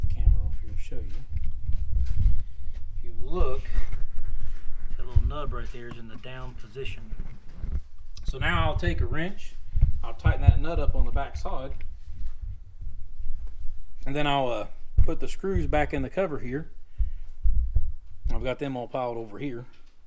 the camera off here and show you. If you look, nub right there is in the down position. So now I'll take a wrench, I'll tighten that nut up on the back side, and then I'll uh, put the screws back in the cover here. I've got them all piled over here.